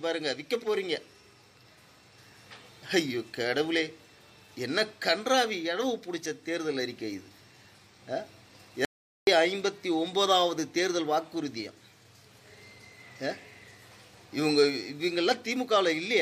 பாருங்கள் விற்க போகிறீங்க ஐயோ கடவுளே என்ன கன்றாவி இழவு பிடிச்ச தேர்தல் அறிக்கை இது ஐம்பத்தி ஒம்போதாவது தேர்தல் வாக்குறுதியம் இவங்க இவங்கெல்லாம் திமுகவில் இல்லையா